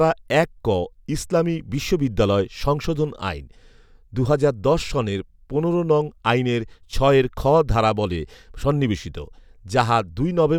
এক ক ইসলামী বিশ্ববিদ্যালয় সংশোধন আইন; দুহাজার দশ সনের পনেরো নং আইনের ছয়ের খ ধারা বলে সন্নিবেশিত, যাহা দুই